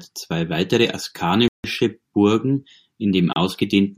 zwei weitere askanische Burgen in dem ausgedehnten